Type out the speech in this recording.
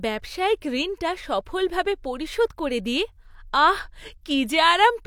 ব্যবসায়িক ঋণটা সফলভাবে পরিশোধ করে দিয়ে, আহ্, কী যে আরাম